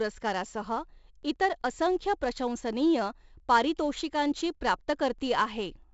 पुरस्कारासह इतर असंख्य प्रशंसनीय पारितोषिकांची प्राप्तकर्ती आहे.